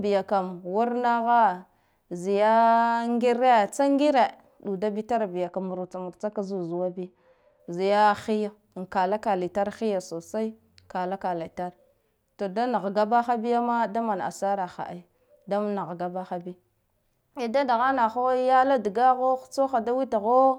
kam wurna ha zai ya ngrea tsa ngrea ndabitar biya ka mburutsa mbru tsa ka zuzuwa zaya hiya kala kala itar hiya sosai kala ka itar, to da nahgabah biya ma da man asara ha ai danahga bahbi da nahanaho yala dagaho hu tsoha da witho